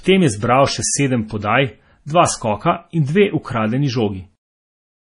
tem je zbral še sedem podaj, dva skoka in dve ukradeni žogi.